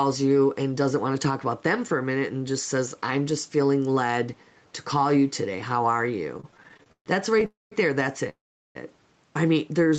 calls you and doesn't want to talk about them for a minute and just says, I'm just feeling led to call you today. How are you? That's right there. That's it. I mean, there's